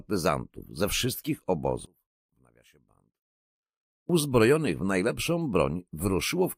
partyzantów ze wszystkich obozów, w nawiasie band, uzbrojonych w najlepszą broń, wyruszyło w